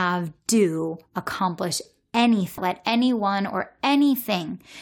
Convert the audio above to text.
have, do, accomplish anything let anyone or anything